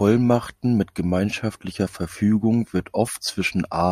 Vollmachten mit gemeinschaftlicher Verfügung wird oft zwischen